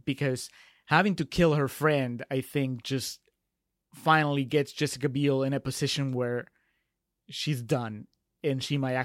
because having to kill her friend, I think just finally gets Jessica Biel in a position where she's done and she might